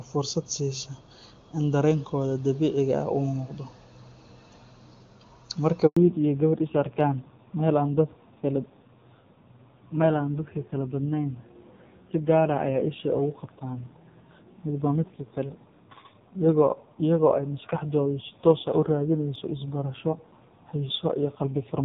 fursad siisa in dareenkooda dabiiciga ah uu muuqdo. Marka wiil iyo gabar is arkaan meel aan dadka kale badanayn, si gaar ah ayay isha ugu qabtaan midba midka kale iyaga oo ay maskaxdoodu si toos ah u raadineyso is-barasho, xiiso, iyo qalbi